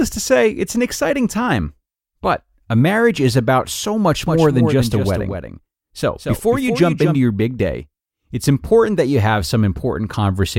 to say, it's an exciting time. But a marriage is about so much more than just a wedding. So, before you jump into your big day, it's important that you have some important conversations